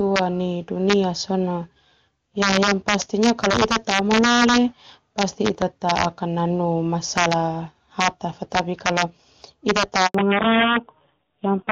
sona nol no natun esa boma natun